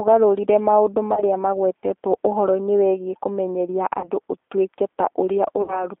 ũgarũre maũndũ marĩa magwetetwo ũhoro-inĩ wĩgiĩ kũmenyeria andũ ũtuĩke ta ũrĩa ũrarutana